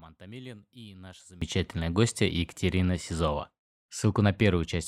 Роман Томилин и наша замечательная гостья Екатерина Сизова. Ссылку на первую часть